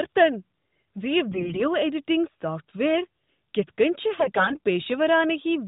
حٲرتن زِ یہ video editing software کتھ کٔنۍ چھ ہؠکان پیشورانہٕ ہوۍ